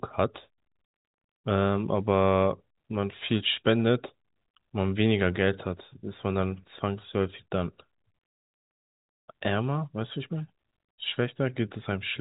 hat, ähm, aber man viel spendet, man weniger Geld hat, ist man dann zwangsläufig dann ärmer, weißt du, wie ich meine? Schlechter, geht es einem